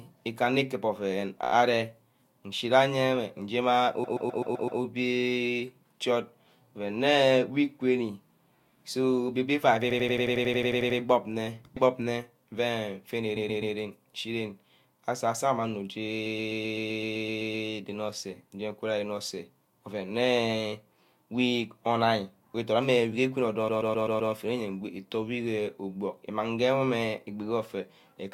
eh kanor ikep ouen arear nshijayen njema obio chot ouen nne week quueni so obiobio iFai wor ibob nne, ebob nne den mfene ren. rushi ren asasam umang nne uje rene oseh ouen nneyene week onia widot ameh odour mfene eyen itoh weeh eh ubock imang ge meh egbi ke ofai